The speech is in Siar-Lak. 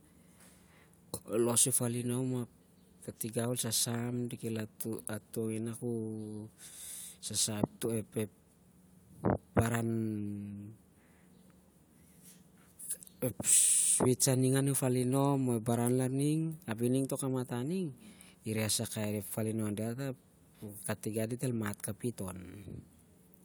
los ep falinom ap katigau ol sasam ap, a tohi i-ep- baran ep sweets aning an falinom or i toh kamatan ning i reh sasakai ep falinon dat ap, katigau det el mat kapit on.